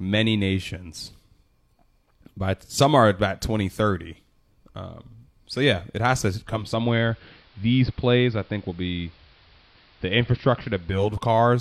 many nations, but some are about 2030. Um, so yeah, it has to come somewhere. These plays, I think, will be the infrastructure to build cars